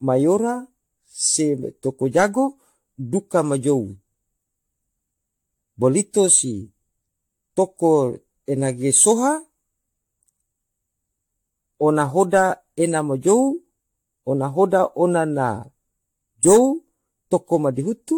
mayora se toko jago duka ma jou bolito si toko ena ge soha ona hoda ena ma jou- ona hona ona na jou toko madihutu.